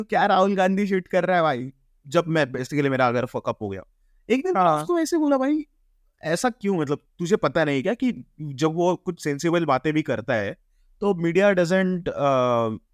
क्या राहुल गांधी शूट कर रहा है भाई जब मैं बेसिकली मेरा अगर फकअप हो गया एक दिन हाँ। उसको ऐसे बोला भाई ऐसा क्यों मतलब तुझे पता नहीं क्या कि जब वो कुछ सेंसिबल बातें भी करता है तो मीडिया डजेंट uh,